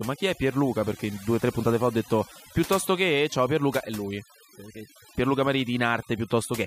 ma chi è Pierluca? Perché in due o tre puntate fa ho detto piuttosto che ciao Pierluca è lui, perché Pierluca Mariti in arte piuttosto che